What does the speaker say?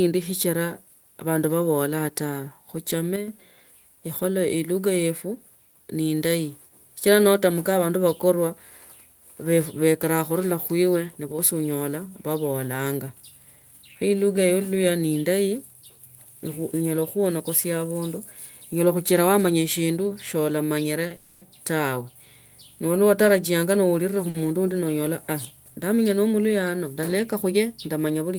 lundi sichira abandu babola tawe khuchame ekhole eluga yetu neindayi sichilone istamka abandu bakorwa beekela khunula khuiwe bosi onyola babolanga khe elugha ya oluluhya ne indayi inyala khukhuolokosia abundu inyala khuchira amanya eshindu shia omanyire tawe niba watarajianga nourisire khumundu undi nenyora aah ndamanya ne omuluhya ano uleika khuye ndamanga kila